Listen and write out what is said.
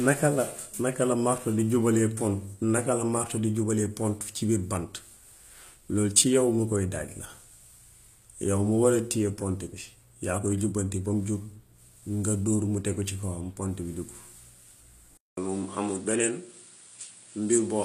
Naka la martu di jubalee pontu naka la martu di jubalee pontu ci biit bant. Loolu ci yaw mi. koy daaj la. Yaw mi war a tiye pontu bi, yaa koy jubbanti bam jub, nga dóor mu tegu ci kawam pont bi duggu. Loolu moom amut beneen mbir boo